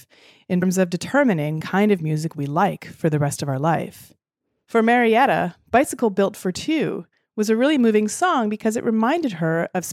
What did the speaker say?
in terms of determining kind of music we like for the rest of our life. For Marietta, Bicycle Built for Two was a really moving song because it reminded her of